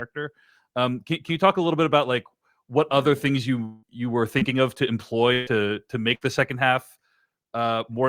character. Um, can, can you talk a little bit about like what other things you you were thinking of to employ to to make the second half uh more